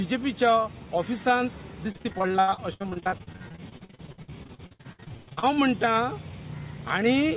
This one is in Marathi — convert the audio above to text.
जे पीच्या ऑफिसांत दिसती पडला अशें म्हणटात हांव म्हणटा आनी